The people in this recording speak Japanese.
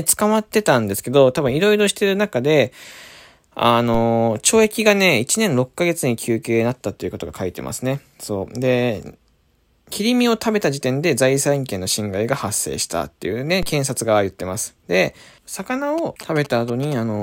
に捕まってたんですけど、多分いろいろしてる中で、あの、懲役がね、1年6ヶ月に休憩になったということが書いてますね。そう。で、切り身を食べた時点で財産権の侵害が発生したっていうね、検察が言ってます。で、魚を食べた後に、あ